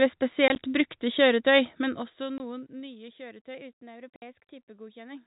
gjelder spesielt brukte kjøretøy , men også noen nye kjøretøy uten europeisk typegodkjenning.